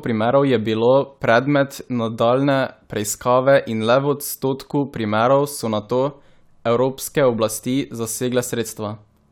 primerov je bilo predmet nadaljnje preiskave in le v odstotku primerov so nato evropske oblasti zasegle sredstva.